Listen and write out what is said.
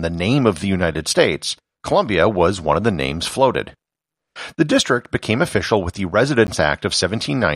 the name of the United States, Columbia was one of the names floated. The district became official with the Residence Act of 1790